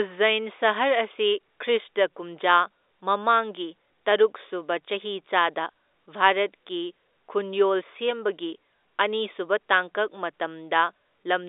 ꯎꯖꯖꯩꯟ ꯁꯍꯔ ꯑꯁꯤ ꯈ꯭ꯔꯤꯁꯇ ꯀꯨꯝꯖꯥ ꯃꯃꯥꯡꯒꯤ ꯇꯔꯨꯛ ꯁꯨꯕ ꯆꯍꯤꯆꯥꯗ ꯚꯥꯔꯠꯀꯤ ꯈꯨꯟꯌꯣꯜ ꯁꯦꯝꯕꯒꯤ ꯑꯅꯤꯁꯨꯕ ꯇꯥꯡꯀꯛ ꯃꯇꯝꯗ ꯂꯝꯗꯝ